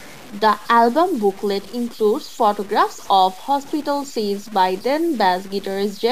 The album booklet includes photographs of hospital scenes by then-bass guitarist